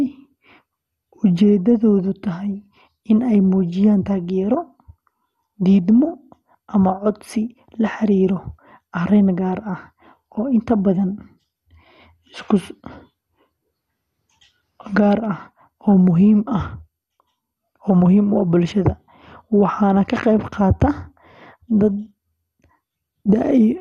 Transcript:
ujeedadoodu tahay in ay muujiyaan taageero, diidmo, ama codsi la xiriira arrin gaar ah oo muhiim u ah bulshada, waxaana ka qeyb qaata dad